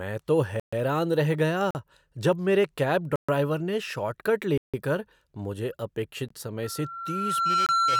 मैं तो हैरान रह गया जब मेरे कैब ड्राइवर ने शॉर्टकट लेकर मुझे अपेक्षित समय से तीस मिनट पहले ही